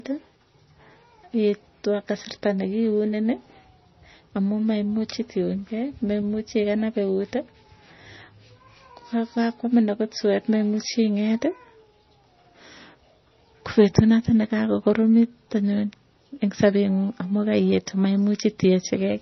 iit kasarta nekiunini amuu maimuchi tiunkei memuchi ikanap euti, kakwamin akot suet memuchi ing'eti, ko petuu noto nekakokoromit anyun eng sapee ngung amu kaietu maimuchi tiachi kei